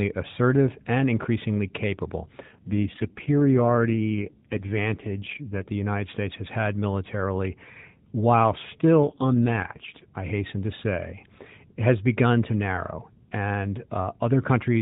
assertive and increasingly capable. The superiority advantage that the United States has had militarily, while still unmatched, I hasten to say, has begun to narrow. And uh, other countries